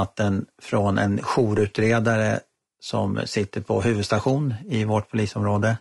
natten från en jourutredare som sitter på huvudstation i vårt polisområde,